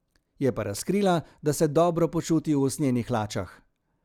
Je pa razkrila, da se dobro počuti v usnjenih hlačah.